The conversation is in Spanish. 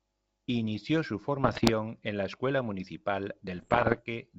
Inició su formación en la Escuela Municipal del Parque